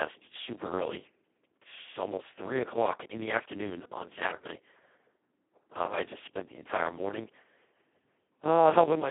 super early. It's almost three o'clock in the afternoon on Saturday. Uh, I just spent the entire morning uh, helping my